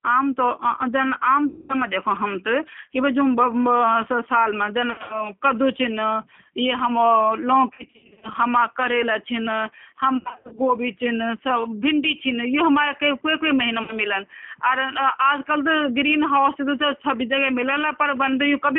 रसोई मां खाणों कि बर्बादि कमण्यें रोकदन, येकु सबसे आसान तरीका यो चि कि एक ही बार मां भौत ज्यादा खाणों नि बणौंण। आपन इथ्या ज्यादा खाणों बणेंलि कि स्वो तीन चार दिन तक चलणूं चि। तेते बासी करी ते खाणां छिन-खाणा छिन। स्वो स्वास्थ्य ते भी हानिकारक ह्वोंद। दूसरी बात...एक बार मां एक चीज बणावा अर सब खावा। यन ना कि अब यो भी बणौंण, या चीज भी बणौंण, यो आइटम भी बणौंण, स्वो भी बणौंण..तेसे क्या ह्वंद, जब खाणों भौत ज्यादा ह्वे जंद, स्वो खाणों हमेशा बर्बादे जांद। त ये वजह से हमेशा कम बणावा, स्वस्थ बणावा, अच्छू खाणों